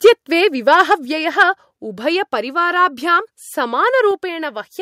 अद्यत्वे विवाहव्ययः उभयपरिवाराभ्यां समानरूपेण